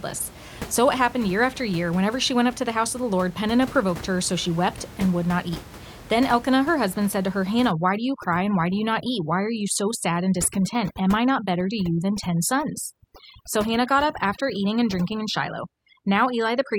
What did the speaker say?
So it happened year after year. Whenever she went up to the house of the Lord, Peninnah provoked her, so she wept and would not eat. Then Elkanah, her husband, said to her, Hannah, why do you cry and why do you not eat? Why are you so sad and discontent? Am I not better to you than ten sons? So Hannah got up after eating and drinking in Shiloh. Now Eli the priest